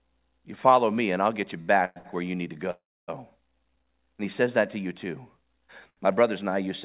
You follow me, and I'll get you back where you need to go. And he says that to you too. My brothers and I used